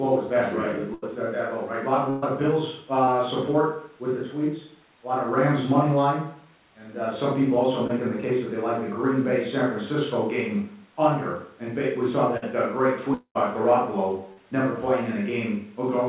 low as that, right? It's that, that low, right? A lot, a lot of Bills uh, support with the tweets, a lot of Rams money line, and uh, some people also making the case that they like the Green Bay San Francisco game under. And we saw that uh, great tweet about Garoppolo never playing in a game, well, oh, going